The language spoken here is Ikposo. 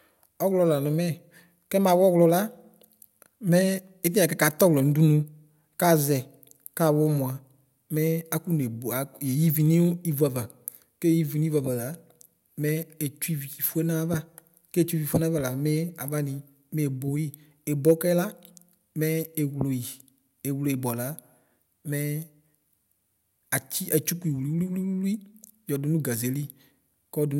ɔylɔ lanulɛ, kɛnawuɔylo la, mɛɛ itɛtikatuɔɣlɔ nudunu kaaʒɛ, kawu mua nɛakɔnebua yeyiviniu ivuava, keyivi nivuava la, mɛ tsuivifue nayava, ketsuivifue nayava la mɛ avani, meboyi. boɔkɛla mɛ wloyi, wloe bua la mɛ atsi tsukui wlivliwlivliwli yɔdu nu gaʒeli, kɔɔdu